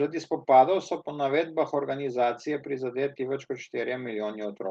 Zaradi spopadov so po navedbah organizacije prizadeti več kot štirje milijoni otrok.